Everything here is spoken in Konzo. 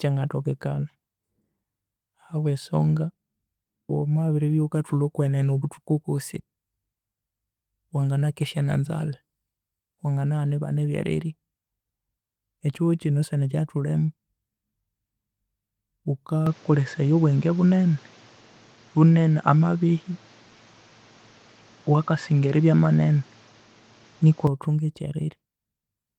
sikyangathokekana ahabwe esonga wamabiribya ghukathulha okwenene obuthuku obwoosi wanganakesya na nzalha wanganaghana eribana ebyerirya, ekihugho kino esaha enu ekyathulhimu ghukakolesaya obwenge bunene bunene amabehi wakasainga eribya manene nikwa ghuthunge ekyerirya